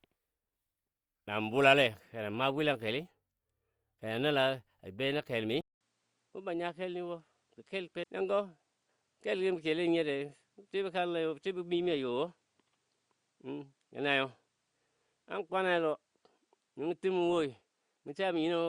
na mə bulale kena mə maa bwilangkelli kena nəl a benən kelmi wu ban nya kelni wo gɔ kelpe nəngɔ kel gɔ mən kiyole nən nyio dadiyai mə swibɔ kanəl ma swibɔ mimi a you wo gə nanyo na kwa ne a lɔ nəngɔ Timo woi mu sabo nyinongɔ